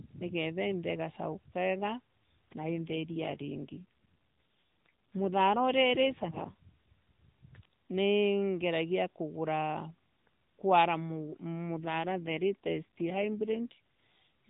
niketha ive gasau kega ra ive iria ringi. Muthara iria iricaga. Ningeragia kugura Kuara muthara uria ringi. Muthara iria iricaga ningeragia kugura Kwara mathara uria latest hybrid.